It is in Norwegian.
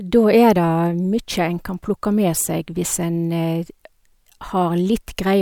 Da er det mye en kan plukke med seg hvis en s har litt greie